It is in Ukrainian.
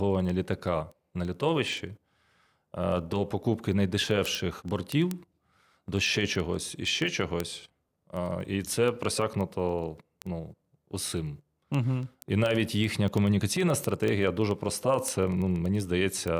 обслуговування літака на літовищі е, до покупки найдешевших бортів, до ще чогось і ще чогось. Е, і це просякнуто ну, усім. Угу. І навіть їхня комунікаційна стратегія дуже проста. Це ну, мені здається